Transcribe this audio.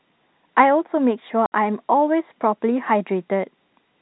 I also make sure I am always properly hydrated